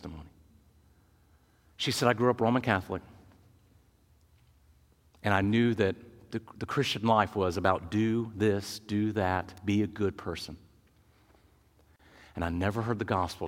testimony. She said, I grew up Roman Catholic, and I knew that the, the Christian life was about do this, do that, be a good person. And I never heard the gospel